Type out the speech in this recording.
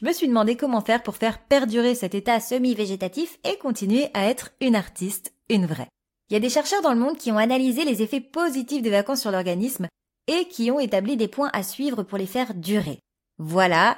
je me suis demandé comment faire pour faire perdurer cet état semi-végétatif et continuer à être une artiste, une vraie. Il y a des chercheurs dans le monde qui ont analysé les effets positifs des vacances sur l'organisme et qui ont établi des points à suivre pour les faire durer. Voilà,